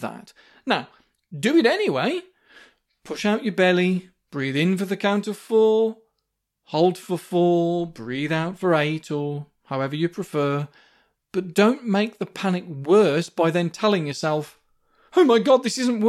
that. Now, do it anyway. Push out your belly, breathe in for the count of four, hold for four, breathe out for eight, or however you prefer but don't make the panic worse by then telling yourself, oh my God, this isn't